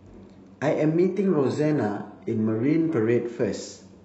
I am meeting Roxanna in Marine Parade first